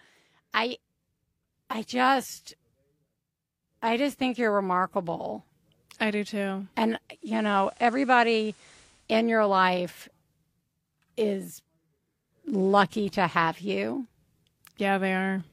I, I just, I just think you're remarkable. I do too. And, you know, everybody in your life is lucky to have you. Yeah, they are.